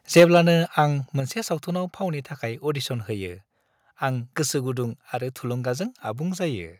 जेब्लानो आं मोनसे सावथुनाव फावनि थाखाय अ'डिशन होयो, आं गोसोगुदुं आरो थुलुंगाजों आबुं जायो।